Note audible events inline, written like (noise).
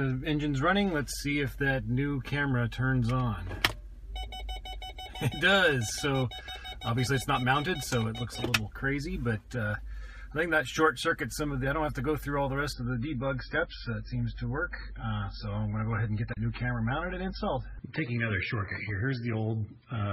the engine's running. Let's see if that new camera turns on. (laughs) It does, so obviously it's not mounted, so it looks a little crazy, but uh, I think that short circuits some of the, I don't have to go through all the rest of the debug steps, that seems to work. Uh, so I'm gonna go ahead and get that new camera mounted and installed. I'm taking another shortcut here. Here's the old um,